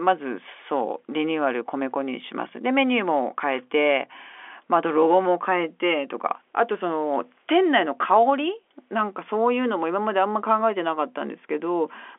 まずそうリニューアル米粉にします。でメニューも変えてまあ、あとロゴも変えてとかあとその店内の香りなんかそういうのも今まであんま考えてなかったんですけど